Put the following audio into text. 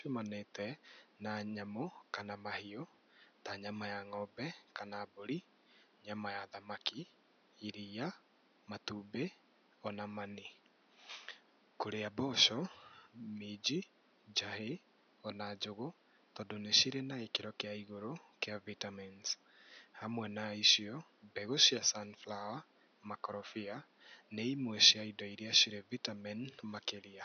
ciumanĩte na nyamu kana na mahiũ ta nyama ya ng'ombe kana mbũri, nyama ya thamaki kana iria matubi ona mani. Kũrĩa mboco, minji, njahĩ ona njũgũ tondũ nĩ cirĩ na gĩkĩro kĩa igũrũ kia vitamin. Hamwe na icio, mbegũ cia sunflower, makorobia nĩ imwe cia indo iria cirĩ vitamin makĩria.